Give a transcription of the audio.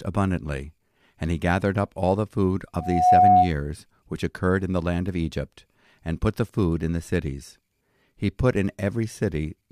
abundantly, and he gathered up all the food of these seven years, which occurred in the land of Egypt, and put the food in the cities. He put in every city